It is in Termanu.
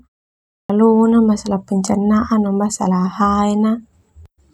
lona masalah pencernaan no masalah hahaena.